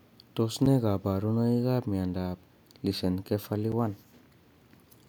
Tos ne kaborunoikab miondop lissencephaly 1?